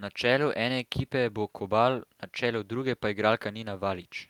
Na čelu ene ekipe bo Kobal, na čelu druge pa igralka Nina Valič.